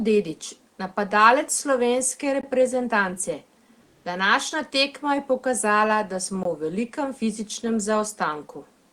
Dedić, napadalec slovenske reprezentance: 'Današnja tekma je pokazala, da smo v velikem fizičnem zaostanku.